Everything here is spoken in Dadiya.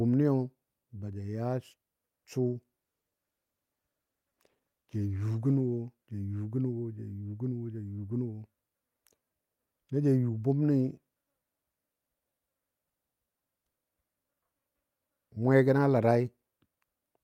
bʊmniyo baja ya sʊ, ja yugən wo ja yugən wo ja yugən wo. Na ja yu bʊm ni, mwe gəna ladai,